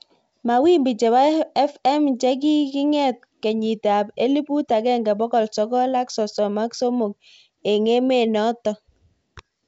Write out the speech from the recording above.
Mawimbi chebo FM chekikinget kenyit ab elibut akenge bokol sogol aksosom ak somok ik emet notok.